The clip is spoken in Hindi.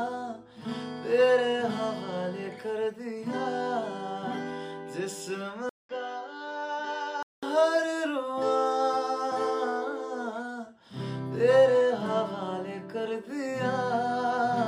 तेरे हवाले कर दिया जिसम का हर रुआ तेरे हवाले कर दिया